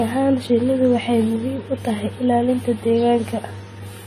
ahaan, shinnidu waxay muhiim u tahay ilaalinta deegaanka.